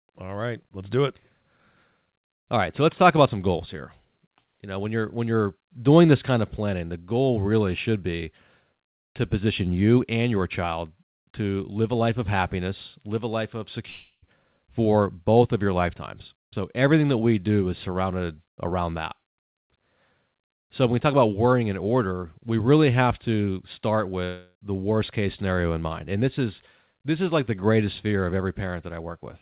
All right, let's do it. All right, so let's talk about some goals here. You know, when you're when you're doing this kind of planning, the goal really should be to position you and your child to live a life of happiness, live a life of security for both of your lifetimes. So everything that we do is surrounded around that. So when we talk about worrying in order, we really have to start with the worst case scenario in mind. And this is this is like the greatest fear of every parent that I work with